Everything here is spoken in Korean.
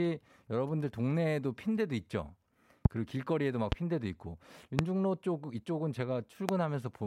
여러분들 동네에도 핀대도 있죠. 그리고 길거리에도 막핀대도 있고, 윤중로 쪽, 이쪽은 제가 출근하면서